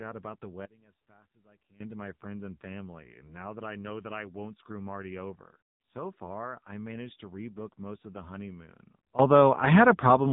out about the wedding as fast as I can to my friends and family, now that I know that I won't screw Marty over. So far, I managed to rebook most of the honeymoon, although I had a problem